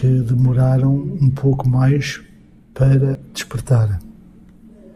que demoraram um pouco mais para despertar.